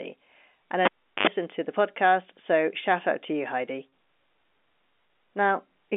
And I listen to the podcast, so shout out to you, Heidi. Now,